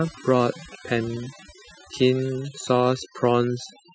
brought Pumpkin Sauce Prawns